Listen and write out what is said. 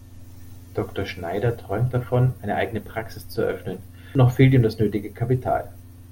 Dr. Schneider träumt davon, eine eigene Praxis zu eröffnen, noch fehlt ihm das nötige Kapital.